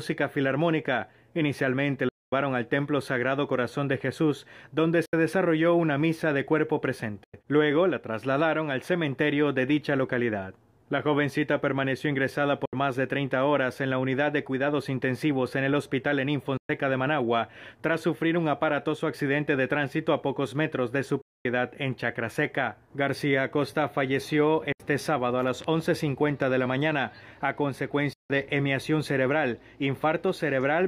música filarmónica. Inicialmente lo llevaron al Templo Sagrado Corazón de Jesús, donde se desarrolló una misa de cuerpo presente. Luego la trasladaron al cementerio de dicha localidad. La jovencita permaneció ingresada por más de 30 horas en la unidad de cuidados intensivos en el hospital en Infonseca de Managua, tras sufrir un aparatoso accidente de tránsito a pocos metros de su propiedad en Chacraseca. García Acosta falleció este sábado a las 11.50 de la mañana a consecuencia de hemiación cerebral, infarto cerebral,